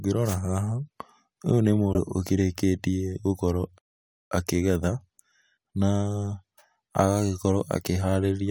ũngĩrora haha ũyũ nĩ mũndũ ũkĩrĩkĩtĩe gũkorwo akĩgetha na agagĩkorwo akĩ harĩrĩa